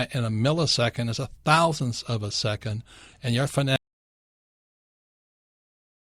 and a millisecond is a thousandth of a second. And your financial